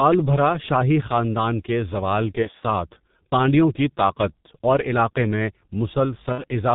کالبھرا شاہی خاندان کے زوال کے ساتھ، پانڈیوں کی طاقت اور علاقے میں مسلسل اضافہ